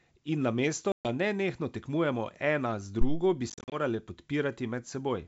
In namesto, da nenehno tekmujemo ena z drugo, bi se morale podpirati med seboj.